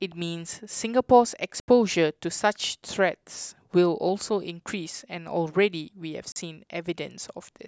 it means Singapore's exposure to such threats will also increase and already we have seen evidence of